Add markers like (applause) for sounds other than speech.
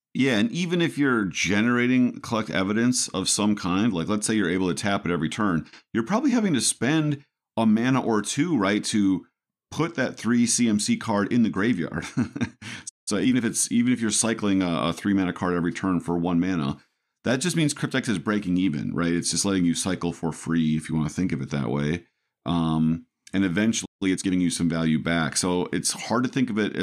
Yeah, and even if you're generating collect evidence of some kind, like let's say you're able to tap at every turn, you're probably having to spend a mana or two, right, to put that three CMC card in the graveyard. (laughs) so even if it's even if you're cycling a, a, three mana card every turn for one mana, that just means Cryptex is breaking even, right? It's just letting you cycle for free if you want to think of it that way. Um, and eventually it's giving you some value back. So it's hard to think of it as